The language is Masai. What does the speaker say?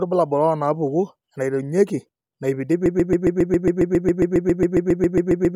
irbulabul onaapuku enaiterunyieki naipidipid